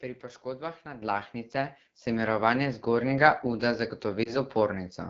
Pri poškodbah nadlahtnice se mirovanje zgornjega uda zagotovi z opornico.